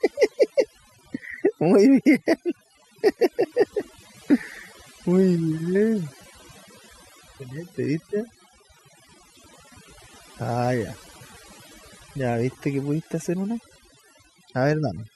muy bien, muy bien. Excelente, ¿viste? Ah, ya. Ya, ¿viste que pudiste hacer una? A ver, dame.